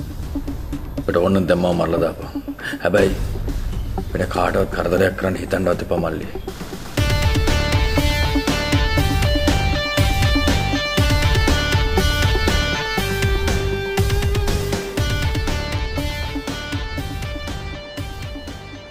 පට ඔන්න දැම්මව මරලදාපා හැබැයි පෙන කාටවත් කරදරයක් කරන්න හිතන්න අති පමල්ලේ